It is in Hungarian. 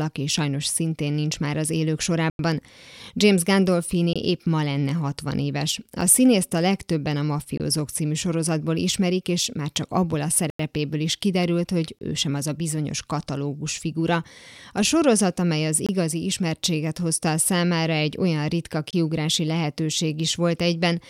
aki sajnos szintén nincs már az élők sorában. James Gandolfini épp ma lenne 60 éves. A színészt a legtöbben a Mafiózók című sorozatból ismerik, és már csak abból a szerepéből is kiderült, hogy ő sem az a bizonyos katalógus figura. A sorozat, amely az igazi ismertséget hozta a számára, egy olyan ritka kiugrási lehetőség is volt egyben,